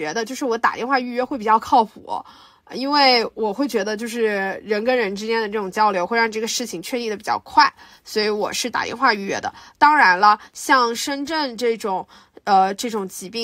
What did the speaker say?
觉得，就是我打电话预约会比较靠谱。因为我会觉得，就是人跟人之间的这种交流会让这个事情确立的比较快，所以我是打电话预约的。当然了，像深圳这种，呃，这种疾病，